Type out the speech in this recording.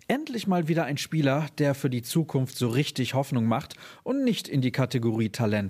Endlich mal wieder ein Spieler, der für die Zukunft so richtig Hoffnung macht und nicht in die Kategorie Talent